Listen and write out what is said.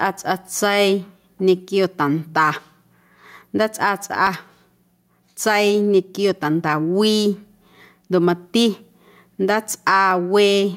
tsꞌatseii ñequio ta̱nda, ndaatsꞌa tsꞌa tsei ñequio ta̱ndawii ndoꞌ mati ndaatsꞌawee